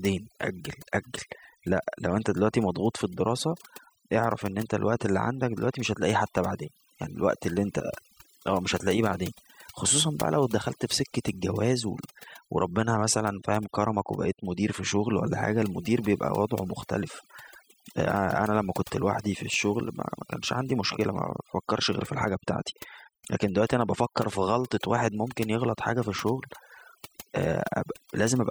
بعدين اجل اجل لا لو انت دلوقتي مضغوط في الدراسة اعرف ان انت الوقت اللي عندك دلوقتي مش هتلاقيه حتى بعدين يعني الوقت اللي انت اه مش هتلاقيه بعدين خصوصا بقى لو دخلت في سكة الجواز و... وربنا مثلا فاهم كرمك وبقيت مدير في شغل ولا حاجة المدير بيبقى وضعه مختلف آه، انا لما كنت لوحدي في الشغل ما ما كانش عندي مشكله ما بفكرش غير في الحاجه بتاعتي لكن دلوقتي انا بفكر في غلطه واحد ممكن يغلط حاجه في الشغل آه، أب... لازم ابقى